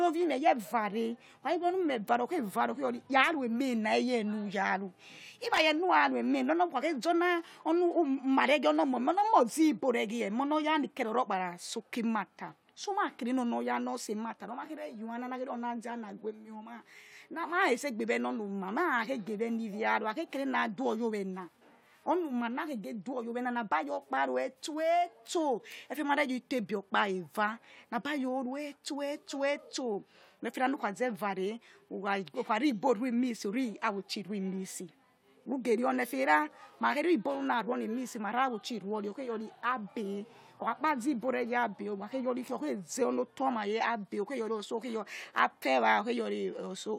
owimeh yevare owime vare okhel va̠re̠ ya ru eme na iyenuraru irayenu rarue mena onor mo ukhakhezona onu uma reghie oni omo meh omo ozibo regiemehoni oya nizikero or̠, rokparasoke̠ emata ma̠ kerenornorya semata ror̠ ma̠ kerenornorya semata ror̠ ma̠ khereyi owena na your na zana guemiima na resegbe we na or numa̠ ma ra khege wenivia rur̠, akhei kere na duo̠ your owena onu uma na khegeh duo yi owena na ba your ru-e̠tsto̠to̠ efe ma re̠ yi idebe okpa eve aba̠ your ru̠ ets̠yosto̠ efera nu̠ kha zeh vare̠ ukha̠ ri̠ igbo, ruie missi who̠ ra̠ auchi ruie missi uge re oniefe ra̠hukhakhe ri ebo ruie onimissi ma r̠ahauchi ruie or ri orkhei yor̠ ri̠ abb̠y or khakpa zibo re-ye̠ abby who kha khei yor̠, ri khe̠ okheize uno otor̠ ma̠ reye̠ abbey ukhei youri otso or khei your afe wa̠ who khei your otso̠